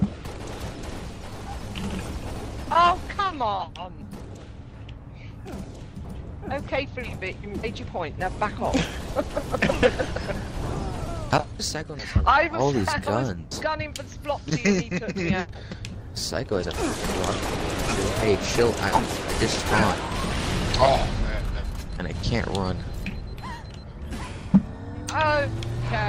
Oh, come on! Okay, Felipe, you made your point. Now back off. How is Psycho I was, all these I guns? Was gunning for Splotzy and he took me out. Psycho is a fucking Hey, chill out. I just spawned. Oh, man. And I can't run. Okay,